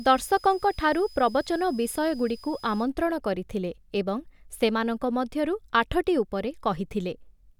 ଦର୍ଶକଙ୍କ ଠାରୁ ପ୍ରବଚନ ବିଷୟଗୁଡ଼ିକୁ ଆମନ୍ତ୍ରଣ କରିଥିଲେ ଏବଂ ସେମାନଙ୍କ ମଧ୍ୟରୁ ଆଠଟି ଉପରେ କହିଥିଲେ ।